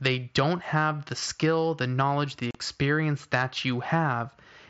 they don't have the skill, the knowledge, the experience that you have.